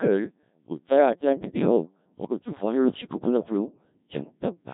ఉత్తర అట్లాంటిక్లో ఒక తుఫానులో చిక్కుకున్నప్పుడు ఎంత